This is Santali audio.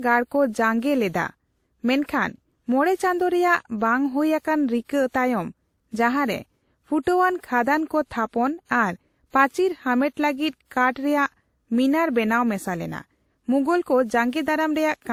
ᱜᱟᱲ ᱠᱚ ᱡᱟᱸᱜᱮ ᱞᱮᱫᱼᱟ, ᱢᱮᱱᱠᱷᱟᱱ ᱢᱚᱬᱮ ᱪᱟᱸᱫᱚ ᱨᱮᱭᱟᱜ ᱵᱟᱝᱦᱩᱭ ᱟᱠᱟᱱ ᱨᱤᱠᱟᱹ ᱛᱟᱭᱚᱢ, ᱡᱟᱦᱟᱨᱮ ᱯᱷᱩᱴᱟᱹᱣᱟᱱ ᱠᱷᱟᱫᱟᱱ ᱠᱚ ᱛᱷᱟᱯᱚᱱ ᱟᱨ ᱯᱟᱹᱪᱤᱨ ᱦᱟᱢᱮᱴ ᱞᱟᱹᱜᱤᱫ ᱠᱟᱴ ᱨᱮᱭᱟᱜ ᱢᱤᱱᱟᱨ ᱵᱮᱱᱟᱣ ᱢᱮᱥᱟ ᱞᱮᱱᱟ, ᱢᱩᱜᱚᱞ ᱠᱚ ᱡᱟᱸᱜᱮ ᱫᱟᱨᱟᱢ ᱨᱮᱭᱟᱜ